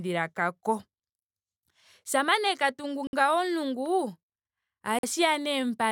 kako. Shampa nee ka tungu ngawo omulungu ohashi ya nee